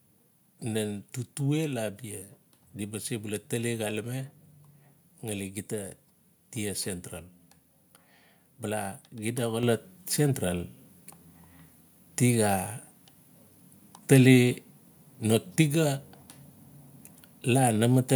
nan tutuel atia ;di ba sebula tali xalame ngali gita tia sentral. Bala xida xolot sentral tixa tali no tiga la namatanai